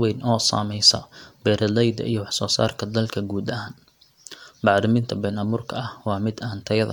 weyn oo saameysa beeraleyda iyo wax soo saarka dalka guud ahaan. Bacriminta been abuurka ah waa mid aan tayada